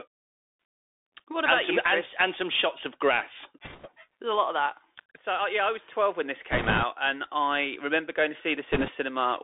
What about and some, you, Chris? And, and some shots of grass. There's a lot of that. So uh, yeah, I was 12 when this came out, and I remember going to see this in the cinema